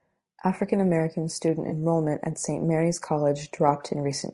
African-American student enrollment at Saint Mary's College dropped in recent